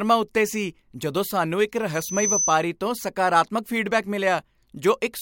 ਉੱਤੇ ਸੀ ਜਦੋਂ ਸਾਨੂੰ ਇੱਕ ਰਹੱਸਮਈ ਵਪਾਰੀ ਤੋਂ ਸਕਾਰਾਤਮਕ ਫੀਡਬੈਕ ਮਿਲਿਆ ਜੋ ਇੱਕ